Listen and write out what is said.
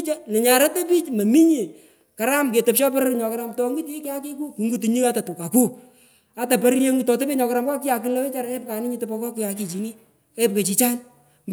nto nyarotoi pic hooch mominye karam ketopisho lkoror nyokaram tomi kyakiku kungatunyi ata tukaku ata pororyengu totopenyi nyokaram ngo kyak klo wechara tome kyani nyini topo ngo kyakichini epi ko chichan